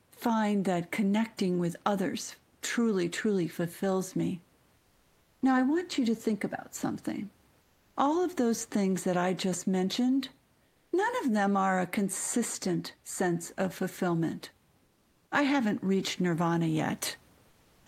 find that connecting with others truly, truly fulfills me. Now, I want you to think about something. All of those things that I just mentioned, none of them are a consistent sense of fulfillment. I haven't reached nirvana yet.